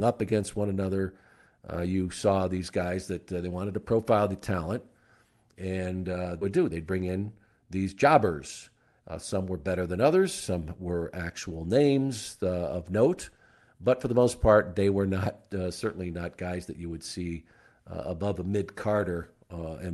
up against one another. Uh, you saw these guys that uh, they wanted to profile the talent, and would do. They'd bring in these jobbers uh, some were better than others, some were actual names uh, of note, but for the most part, they were not, uh, certainly not guys that you would see uh, above a mid carder, uh,